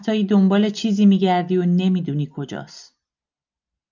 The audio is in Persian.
وقتایی دنبال چیزی میگردی و نمیدونی کجاس